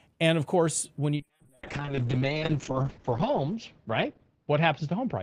And of course, when you have that kind of demand for for homes, right? what happens to home